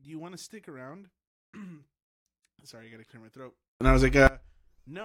you want to stick around?" Sorry, I got to clear my throat. And I was like, "Uh, no.